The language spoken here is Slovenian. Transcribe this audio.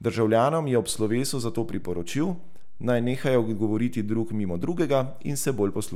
Državljanom je ob slovesu zato priporočil, naj nehajo govoriti drug mimo drugega in se bolj